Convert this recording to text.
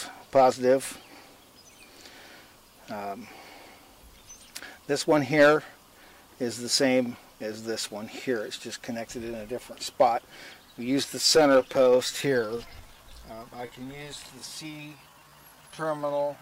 positive. Um, this one here is the same as this one here. It's just connected in a different spot. We use the center post here. Um, I can use the C terminal,